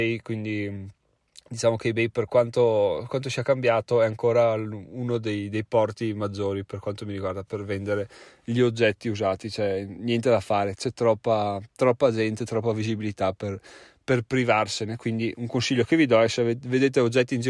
eBay, quindi diciamo che eBay per quanto, quanto sia cambiato è ancora uno dei, dei, porti maggiori per quanto mi riguarda per vendere gli oggetti usati cioè niente da fare c'è troppa, troppa gente troppa visibilità per, per privarsene quindi un consiglio che vi do è se vedete oggetti in giro